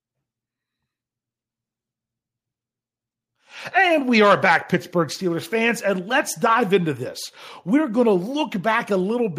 And we are back, Pittsburgh Steelers fans, and let's dive into this. We're going to look back a little